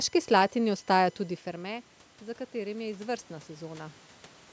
Slatini ostaja tudi Ferme, za katerim je izvrstna sezona.